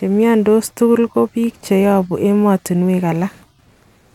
Chemiondos tugul ko bik cheyobu emotunwek alak.